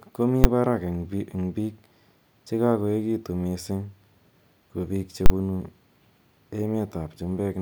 komii baraak eng' puik che kagoekitu missing ko biik chepunu emert ap chumbeek